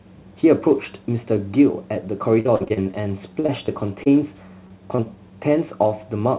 he approached Mister Gill at the corridor again and splashed the contents contents of the mug